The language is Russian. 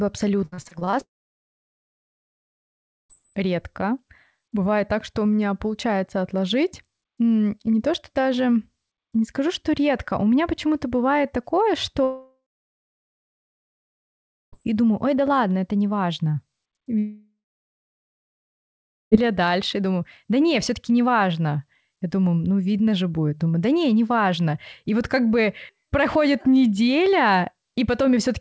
абсолютно согласна, редко бывает так, что у меня получается отложить. Не то, что даже... Не скажу, что редко. У меня почему-то бывает такое, что и думаю, ой, да ладно, это не важно. Вижу изделия дальше и думаю, да не, все-таки не важно. Я думаю, ну видно же будет. Думаю, да не, не важно. И вот как бы проходит неделя, и потом я все-таки